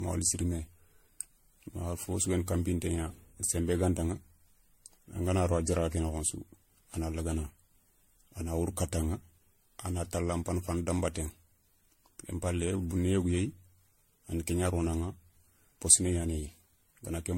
ma wala sirimé, mawale fofo sou guéni kanpinté gna, senbé gantaηa, angana ro a diara ké nokhon sou, a na lagana. A na wourou kataηa a na tala nfana fana dan baté. Ken palé bouné yogo yéyi, a na ké gna ronaηa, possné yanéyi gana ke